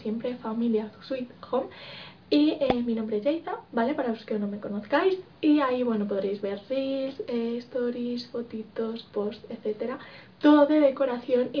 siempre, familia sweet home, y eh, mi nombre es Jaiza, ¿vale? Para los que no me conozcáis. Y ahí, bueno, podréis ver reels, eh, stories, fotitos, posts, etcétera. Todo de decoración y